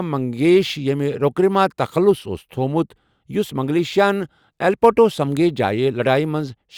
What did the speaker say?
منگیش ،ییمہِ رویکرما تخلُص اوس تھوومُت، یس منگلیشاہن ایلپاٹوُ سِمبیگے جایہ لڈایہ منز